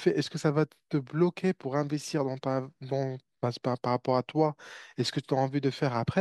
fait, est-ce que ça va te bloquer pour investir dans ta, dans, par, par- par rapport à toi est ce que tu as envie de faire après